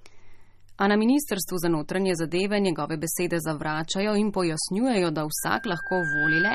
A na ministrstvu za notranje zadeve njegove besede zavračajo in pojasnjujejo, da vsak lahko voli le